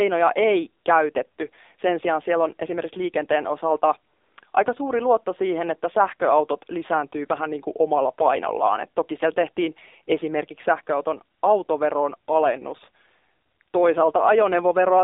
keinoja ei käytetty. Sen sijaan siellä on esimerkiksi liikenteen osalta – aika suuri luotto siihen, että sähköautot lisääntyy vähän niin kuin omalla painollaan. Et toki siellä tehtiin esimerkiksi sähköauton autoveron alennus. Toisaalta ajoneuvoveroa